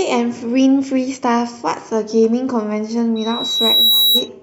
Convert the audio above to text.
and win free stuff what's a gaming convention without swag right